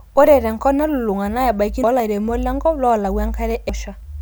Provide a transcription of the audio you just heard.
ore te nkop nalulung'a naa, ebaiki oolairemok lenkop loolau enkare ekutosha